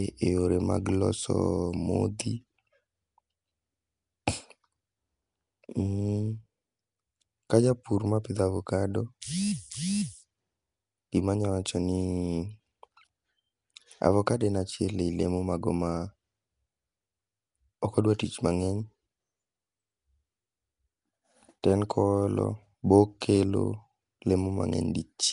e yore mag loso modhi. um Ka japur mapidho avocado, gima anyalo wacho ni, avocado en achiel e olemo mago ma ok odwar tich mangény to en koolo, be okelo lemo mangény di